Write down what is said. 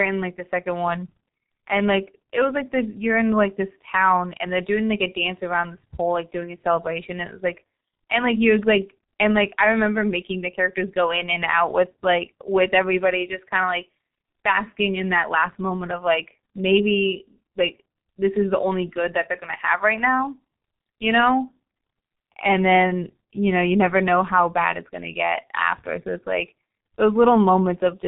in like the second one. And like it was like the you're in like this town and they're doing like a dance around this pole, like doing a celebration. It was like and like you would like and like I remember making the characters go in and out with like with everybody just kind of like basking in that last moment of like maybe like this is the only good that they're gonna have right now, you know? And then, you know, you never know how bad it's gonna get after. So it's like those little moments of